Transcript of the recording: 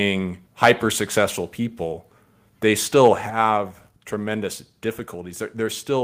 hyper successful people, they still have tremendous difficulties. They're, they're still